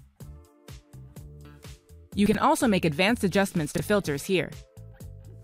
You can also make advanced adjustments to filters here,